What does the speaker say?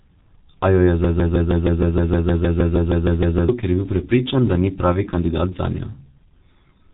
A jo je ker je bil prepričan, da ni pravi kandidat zanjo.